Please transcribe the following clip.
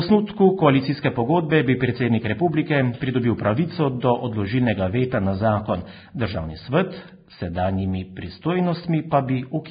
osnutku koalicijske pogodbe bi predsednik republike pridobil pravico do odložilnega veta na zakon, državni svet s sedanjimi pristojnostmi pa bi